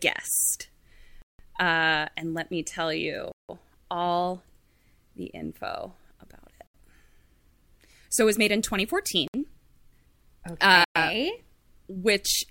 Guest. Uh, and let me tell you all the info about it. So it was made in 2014. Okay. Uh, which